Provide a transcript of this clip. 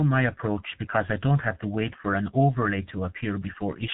my approach because I don't have to wait for an overlay to appear before issuing